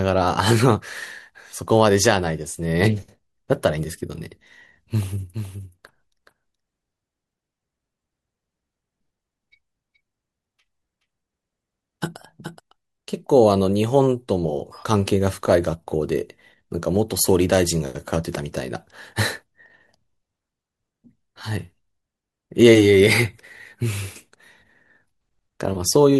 がら、あの、そこまでじゃないですね。だったらいいんですけどね。うん結構あの、日本とも関係が深い学校で、なんか元総理大臣が通ってたみたいな。はい。いえいえいえ。うんだからまあそう